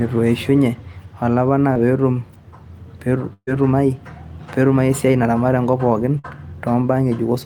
itu eishunye olapa enaa peetum ai siaai naramat ekop pookin too mbaa ngejuko